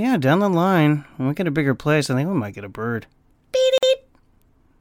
yeah, down the line, when we get a bigger place, I think we might get a bird. Beep